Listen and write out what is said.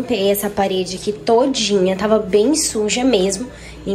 limpei essa parede aqui todinha, tava bem suja mesmo.